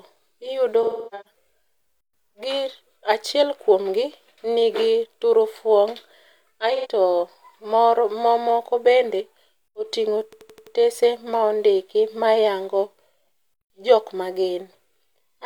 iyudo ka, achiel kuomgi, nigi turufuong',aito mamoko bende oting'o otese ma ondiki mayango jok ma gin.